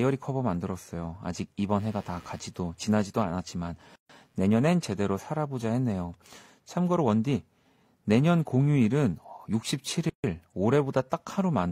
커버 만들었어요. 아직 이번 해가 다 가지도 지나지도 않았지만 내년엔 제대로 살아보자 했네요. 참고로 원디 내년 공휴일은 67일 올해보다 딱 하루